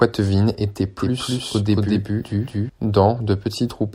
poitevines étaient plus de au début du dans de petits troupeaux